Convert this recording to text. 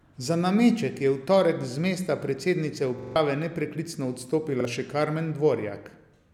Za nameček je v torek z mesta predsednice uprave nepreklicno odstopila še Karmen Dvorjak.